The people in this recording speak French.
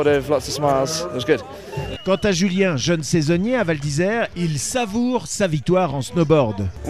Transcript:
lots of smiles. It was good. Quant à Julien, jeune saisonnier à Val d'Isère, il savoure sa victoire en snowboard.